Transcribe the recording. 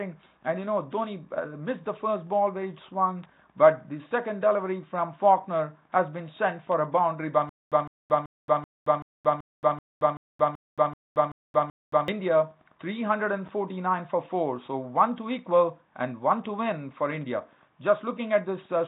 and you know, Dhoni uh, missed the first ball where it swung, but the second delivery from Faulkner has been sent for a boundary by India 349 for four. So one to equal and one to win for India. Just looking at this uh,